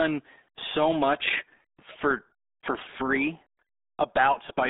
done so much for for free about